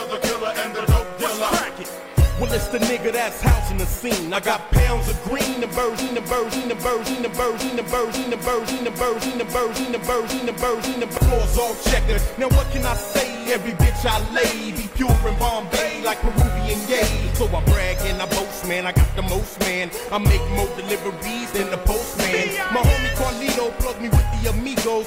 the killer, and the dope dealer. Well, it's the nigga that's housing the scene. I got pounds of green and birds floors all checkered. Now what can I say? Every bitch I lay be pure in Bombay like Peruvian yay. So I brag and I boast, man. I got the most, man. I make more deliveries than the postman. My homie Carlito plugged me with the amigos,